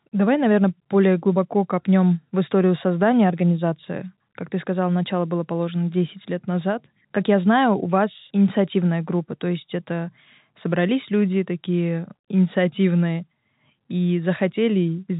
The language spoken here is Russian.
Давай, наверное, более глубоко копнем в историю создания организации. Как ты сказал, начало было положено 10 лет назад. Как я знаю, у вас инициативная группа, то есть это собрались люди такие инициативные и захотели и